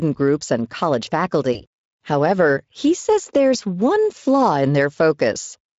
groups and college faculty. However, he says there's one flaw in their focus.